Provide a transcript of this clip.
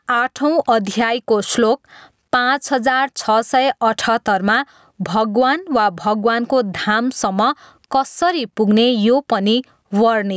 आठौँ अध्यायको श्लोक पाँच हजार छ सय अठहत्तरमा भगवान वा भगवानको धामसम्म कसरी पुग्ने यो पनि वर्णित